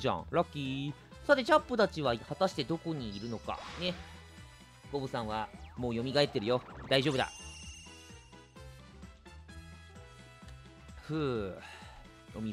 じゃんラッキーさて、チャップたちは果たしてどこにいるのか。ね。ボブさんはもう蘇ってるよ。大丈夫だ。ふぅ。お水